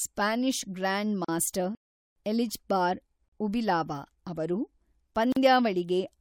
Spanish grand master Elizbar Ubilava ಅವರು ಪಂದ್ಯಾವಳಿಗೆ